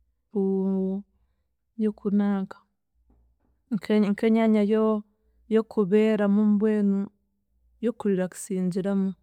ku ryoku nanka nke- nk'enyanya yo- y'okubeeramu mbwenu y'okurelaxingiramu